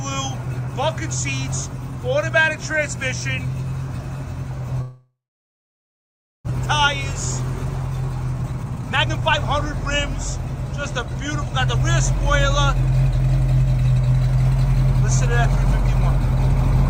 blue bucket seats, automatic transmission, tires. Magnum 500 rims, just a beautiful, got the rear spoiler. Listen to that 351.